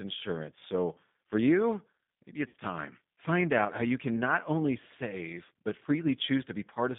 insurance. So for you, maybe it's time. Find out how you can not only save, but freely choose to be part of